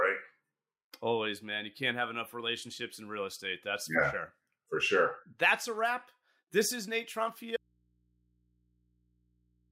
right? Always, man. You can't have enough relationships in real estate. That's yeah, for sure. For sure. That's a wrap. This is Nate Trunfio,